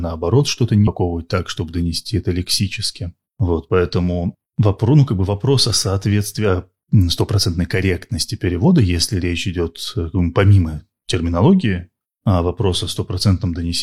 наоборот что-то не перепаковывать так, чтобы донести это лексически. Вот, поэтому вопрос, ну, как бы вопрос о соответствии стопроцентной корректности перевода, если речь идет э, помимо терминологии, а вопрос о стопроцентном донесении